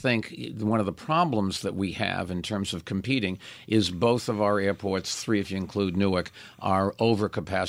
think one of the problems that we have in terms of competing is both of our airports, three if you include Newark, are over capacity